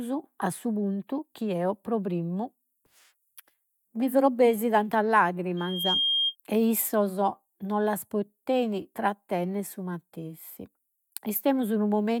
a su puntu chi eo pro primmu mi frobbesi tantas lagrimas, e issos no las potein trattennere su matessi. Istemus unu momentu